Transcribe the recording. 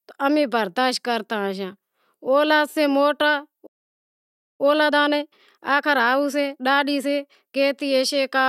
امیں برداشت کرتا زاں اولاد سے موٹا اولاد نیں آخر ہائو سے ڈاڈی سے کہتی ہوشے